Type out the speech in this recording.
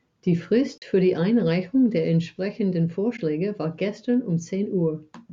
Die Frist für die Einreichung der entsprechenden Vorschläge war gestern um zehn Uhr.